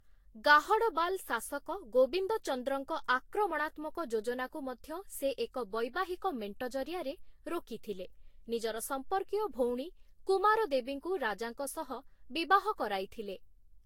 ଗାହଡ଼ବାଲ ଶାସକ ଗୋବିନ୍ଦଚନ୍ଦ୍ରଙ୍କ ଆକ୍ରମଣାତ୍ମକ ଯୋଜନାକୁ ମଧ୍ୟ ସେ ଏକ ବୈବାହିକ ମେଣ୍ଟ ଜରିଆରେ ରୋକିଥିଲେ, ନିଜର ସମ୍ପର୍କୀୟ ଭଉଣୀ କୁମାରଦେବୀଙ୍କୁ ରାଜାଙ୍କ ସହ ବିବାହ କରାଇଥିଲେ ।